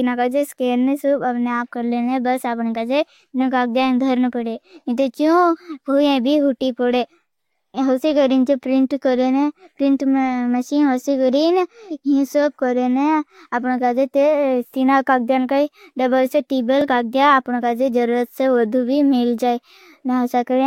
तीना काड़ी स्के खिने होते हो। खिन सवफ करणे, अपने आपकर तीना काड़ियान काई डबल्से टीबल काड़िया। आपकर जरद से वदु भी मेल जाए। और असले